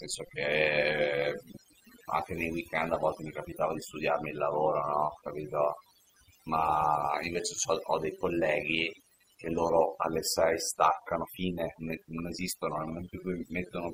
senso che eh, anche nei weekend a volte mi capitava di studiarmi il lavoro, no? Capito? Ma invece c'ho- ho dei colleghi che loro alle 6 staccano, fine, ne- non esistono, nel momento in cui mettono